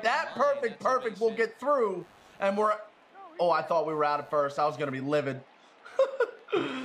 That perfect, perfect. We'll get through. And we're... Oh, I thought we were out at first. I was going to be livid.